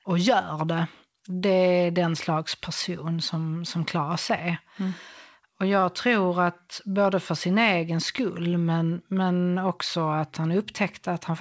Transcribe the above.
och gör det, det är den slags person som, som Claes är. Mm. Och jag tror att både för sin egen skull men, men också att han upptäckte att han